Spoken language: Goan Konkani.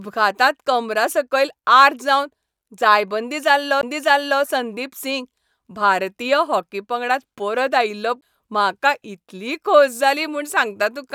अपघातांत कमरासकयल आर जावन जायबंदी जाल्लो संदिप सिंग भारतीय हॉकी पंगडांत परत आयिल्लो म्हाका इतली खोस जाली म्हूण सांगता तुका.